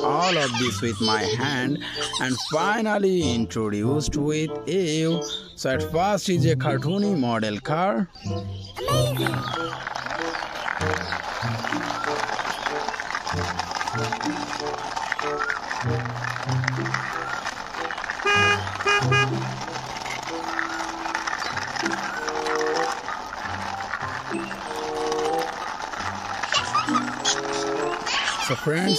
all of this with my hand and finally introduced with you so at first is a cartoony model car Amazing. So friends,